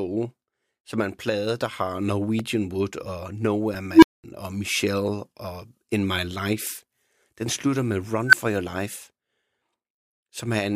Soul, som er en plade, der har Norwegian Wood og Nowhere Man og Michelle og In My Life. Den slutter med Run For Your Life, som er en,